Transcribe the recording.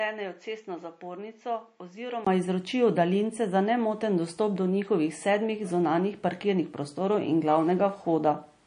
odklenejo cestno zapornico oziroma izročijo daljince za nemoten dostop do njihovih sedmih zunanjih parkirnih prostorov in glavnega vhoda.